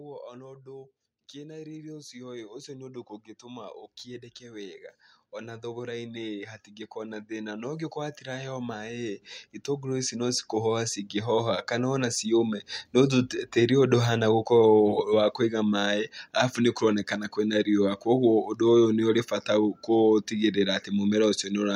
kuoguo ona ũndũ kĩna riri ũcio-ĩ, ũcio nĩ ũndũ kũngĩtũma kĩendeke wega ona thogora-inĩ ĩ hatingĩkorwo na thĩna, no angĩkorwo gĩtiraheo maĩ-ĩ, itũngũrũ ici no ci kũhoha cingĩhoha kana ona ciũme, no tĩri ũyũ ndũhana gũkorwo wa kũiga maĩ, arabu nĩkũronekana kwĩna riũa kuoguo ũndũ ũyũ nĩũrĩ bata gũtigĩrĩra atĩ mũmera ũcio